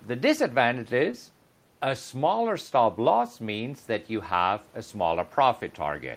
The disadvantage is a smaller stop loss means that you have a smaller profit target.